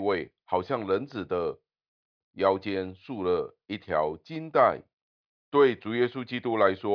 位好像人子的腰间束了一条金带。对主耶稣基督来说，